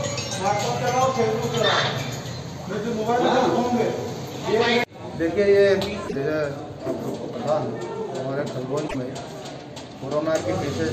चलाओ फेसबुक चलाओ मोबाइल तो में तो हाँ। देखिए ये जैसे आप लोग को पता है हमारे खरगोन में कोरोना के केसेस